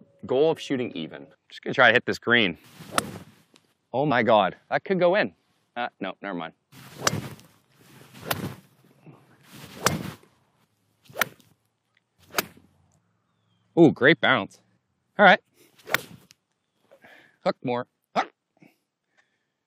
goal of shooting even. Just gonna try to hit this green. Oh my God, that could go in. Uh, no, never mind. Ooh, great bounce. All right, Hook more. Hook.